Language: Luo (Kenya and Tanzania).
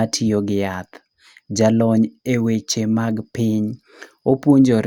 matiogi yath. Ja lony e weche mag piny. Opuonjore